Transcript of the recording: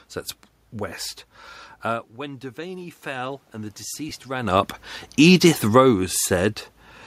So that's west. Uh, when Devanney fell and the deceased ran up, Edith Rose said,